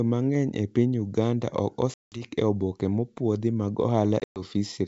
mang'eny e piny Uganda ok osendik e oboke mopuodhi mag ohala ei ofis